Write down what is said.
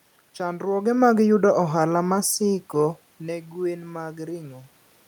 Chandruoge mag yudo ohala masiko ne gwen mag ring'o.